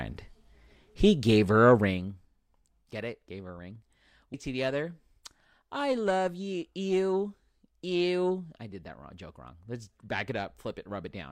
He gave her a ring. Get it? Gave her a ring. to the other? I love you. you. Ew. I did that wrong joke wrong. Let's back it up, flip it, rub it down.